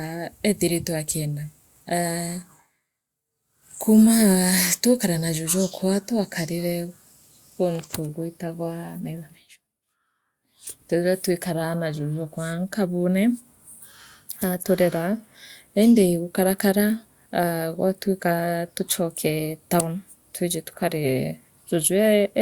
eethiritwe akienda aa kuuma tuukara na jujuokwa twakarire guntu gwitagwa tethire twikara naa juuju okwa nkabure aaturera indi gukarakara aa gwatwikaa tuchooke town twije tukari juuja